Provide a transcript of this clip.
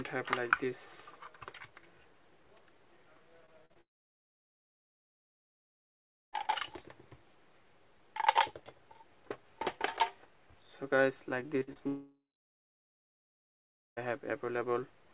have like this so guys like this small have available